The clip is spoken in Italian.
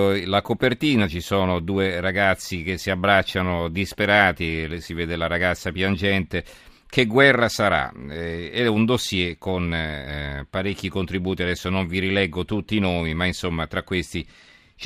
la copertina, ci sono due ragazzi che si abbracciano disperati, si vede la ragazza piangente. Che guerra sarà? Eh, è un dossier con eh, parecchi contributi, adesso non vi rileggo tutti i nomi, ma insomma tra questi ci